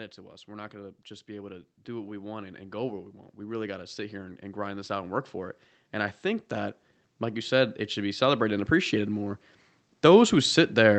to us we're not going to just be able to do what we want and, and go where we want we really got to sit here and, and grind this out and work for it and i think that like you said it should be celebrated and appreciated more those who sit there